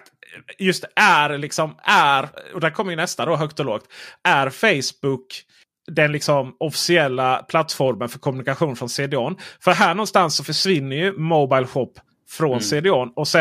just är liksom är, och där kommer ju nästa då högt och lågt, är Facebook den liksom officiella plattformen för kommunikation från CDON. För här någonstans så försvinner ju Mobile Shop från mm. CDON och så är